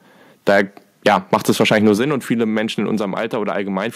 da ja, macht es wahrscheinlich nur Sinn und viele Menschen in unserem Alter oder allgemein viele